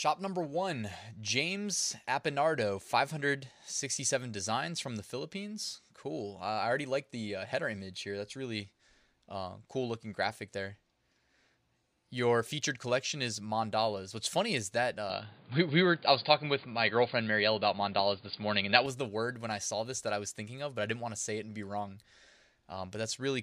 Shop number one James Apinardo, 567 designs from the Philippines. Cool. Uh, I already like the uh, header image here. That's really uh, cool looking graphic there. Your featured collection is mandalas. What's funny is that uh, we, we were I was talking with my girlfriend Marielle about mandalas this morning, and that was the word when I saw this that I was thinking of, but I didn't want to say it and be wrong. Um, but that's really